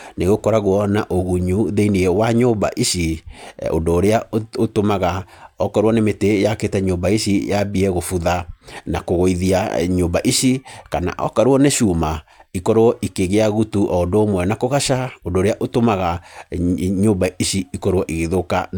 nĩ gũkoragwo na ũgunyu thĩinĩ wa nyũmba ici, ũndũ ũrĩa ũtũ ũtũmaga okorwo nĩ mĩtĩ yakĩte nyũmba ici yambie gũbutha, na kũgũithia nyũmba ici, kana okorwo nĩ cuma ikorwo ikĩgĩa gutu o ũndũ ũmwe na kũgaca, ũndũ ũrĩa ũtũmaga nyũmba ici ikorwo igĩthũka